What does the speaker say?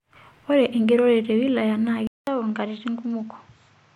Ore enkigerore te wilaya naa keisapuk nkatitin kumok.